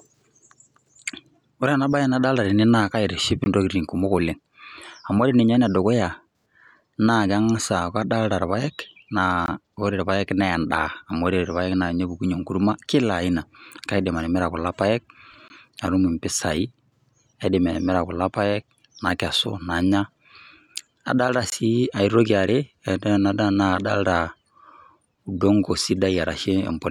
Ore ena bae nadolta tene naa kaitushi intokiting kumok oleng',amu ore ninye enedukuya naa keng'as aku kadolta irpaek, naa ore irpaek naa endaa. Amu ore irpaek na nye epukunye enkurma, kila aina. Kaidim atimira kulo paek, natum impisai. Kaidim atimira kulo paek, nakesu nanya. Adalta si aitoki eare, na kadalta udongo sidai arashu empolea